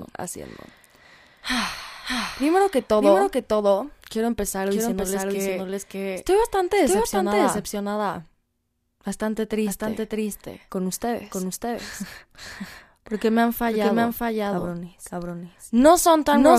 haciendo. Primero que todo, quiero empezar diciéndoles que estoy bastante decepcionada, bastante triste con ustedes. Porque me han fallado, cabrones. No